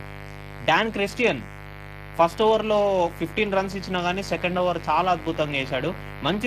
don Christian first ఓవర్లో fifteen runs ఇచ్చినా కానీ సెకండ్ ఓవర్ చాలా అద్భుతంగా వేశాడు మంచి